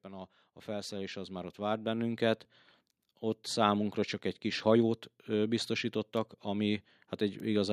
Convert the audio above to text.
a, a felszerelés az már ott várt bennünket, ott számunkra csak egy kis hajót biztosítottak, ami hát egy, igazából